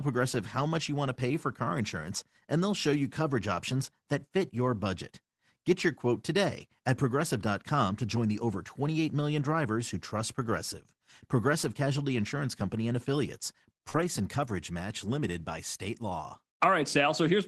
Progressive how much you want to pay for car insurance, and they'll show you coverage options that fit your budget. Get your quote today at progressive.com to join the over 28 million drivers who trust Progressive. Progressive Casualty Insurance Company and Affiliates. Price and coverage match limited by state law. All right, Sal. So here's